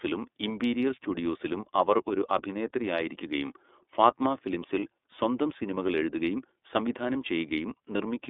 imperial സ്റ്റുഡിയോസിലും അവർ ഒരു അഭിനേത്രിയായിരിക്കുകയും, ഫാത്മ ഫിലിംസിൽ സ്വന്തം സിനിമകൾ എഴുതുകയും, സംവിധാനം ചെയ്യുകയും, നിർമ്മിക്കുകയും,